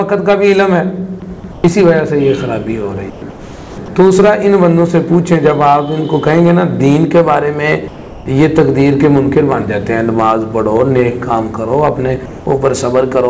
वक्त का भी इलम है इसी वजह से ये खराबी हो रही दूसरा इन बंदों से पूछें जब आप इनको कहेंगे ना दीन के बारे में ये तकदीर के मुनकर बन जाते हैं नमाज पढ़ो नेक काम करो अपने ऊपर सब्र करो